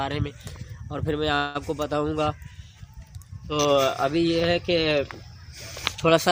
बारे में और फिर मैं आपको बताऊँगा तो अभी यह है कि थोड़ा सा